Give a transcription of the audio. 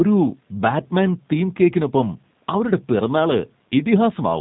ഒരു Batman theme കേക്കിനൊപ്പം അവരുടെ പിറന്നാള് ഇതിഹാസമാവും!